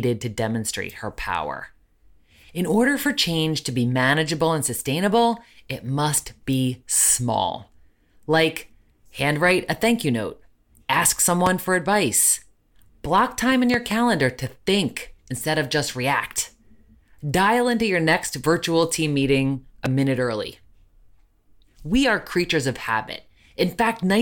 to demonstrate her power. In order for change to be manageable and sustainable, it must be small. Like, handwrite a thank you note, Ask someone for advice. Block time in your calendar to think instead of just react. Dial into your next virtual team meeting a minute early. We are creatures of habit. In fact,